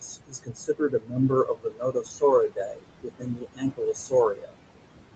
is considered a member of the Nodosauridae within the Ankylosauria.